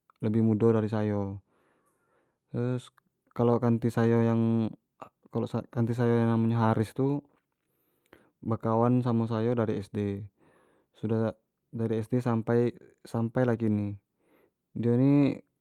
lebih mudo dari sayo kalau kanti sayo yang namo nyo haris tu bekawan samo sayo dari sd, sudah dari sd sampai lah kini, dio ni